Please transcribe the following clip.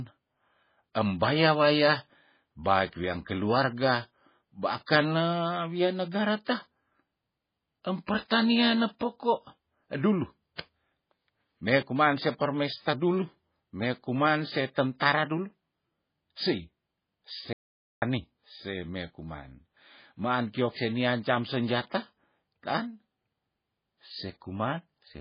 embaya waya baik wiang keluarga bakang nge wia negara ta empertanian nepoko edulu mea kuman sepermesta dulu mea kuman se tentara dulu seih sepetani semea kuman maan kiok senian jam senjata kaan sekuman se